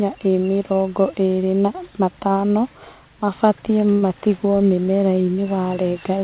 imĩrongo ĩri na matano mabatie matigwo mũmerainĩ warenga